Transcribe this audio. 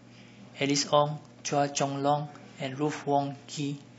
Alice Ong Chua Chong Long and Ruth Wong Hie